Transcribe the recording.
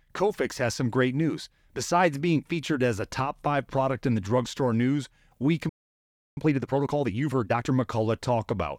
Cofix has some great news. Besides being featured as a top five product in the drugstore news, we completed the protocol that you've heard Dr. McCullough talk about.